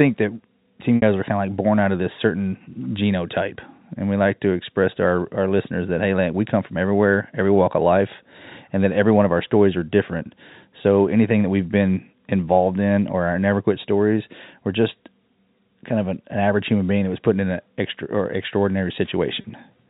think that team guys were kind of like born out of this certain genotype, and we like to express to our, our listeners that hey, like, we come from everywhere, every walk of life, and that every one of our stories are different. So anything that we've been involved in or our never quit stories we're just kind of an, an average human being that was put in an extra or extraordinary situation.